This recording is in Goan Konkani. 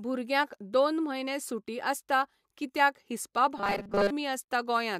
भुरग्यांक दोन म्हयने सुटी आसता कित्याक हिस्पा भायर गर्मी आसता गोंयांत.